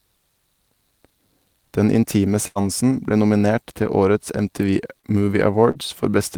Den intime seansen ble nominert til årets MTV Movie Awards for beste